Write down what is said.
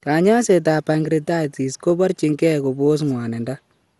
Kanyaiset ab pancreatitis ko brchin gee kobos ngwanindo